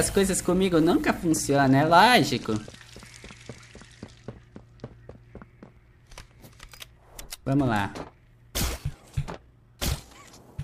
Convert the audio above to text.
as coisas comigo nunca funcionam, é lógico. Vamos lá.